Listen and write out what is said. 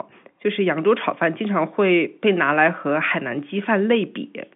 就是扬州炒饭经常会被拿来和海南鸡饭类比，